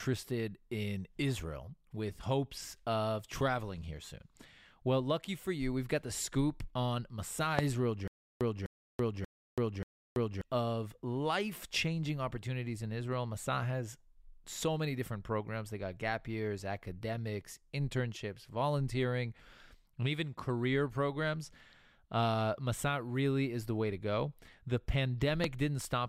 interested in Israel with hopes of traveling here soon. Well, lucky for you, we've got the scoop on Masa Israel Journey. of life changing opportunities in Israel, Masai has so many different programs. They got gap years, academics, internships, volunteering, and even career programs. Uh, really is the way to go. The pandemic didn't stop